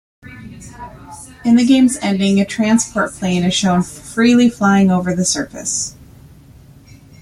In the game's ending, a transport plane is shown, freely flying over the surface.